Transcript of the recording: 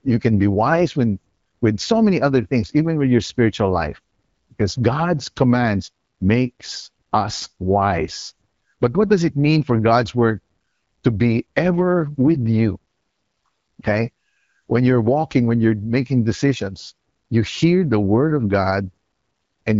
you can be wise when with so many other things, even with your spiritual life. Because God's commands makes us wise. But what does it mean for God's word to be ever with you? Okay. When you're walking, when you're making decisions, you hear the word of God and